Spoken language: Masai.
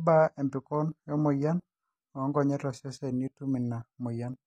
kebaa embikon wemoyian oonkonyek to sesen tinitum ina moyian